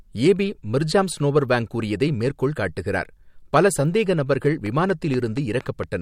AB, Mirjam ஸ்னோவர்வேங் கூறியதை மேற்கோள் காட்டுகிறார் பல சந்தேக நபர்கள் விமானத்தில் இருந்து இறக்கப்பட்டனர்